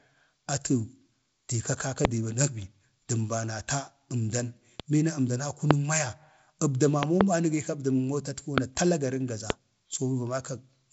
atu dii ka kaka dən nabi, dəmbanata əmdan, mina əmdan akunən maya. 3bdamamon bani giika əbdamanmotkuwa na tala ga rəngaza, so yu va maka